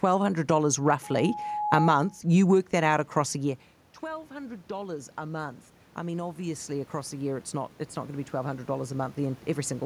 twelve hundred dollars roughly a month. You work that out across a year. Twelve hundred dollars a month. I mean, obviously, across a year, it's not it's not going to be twelve hundred dollars a month every single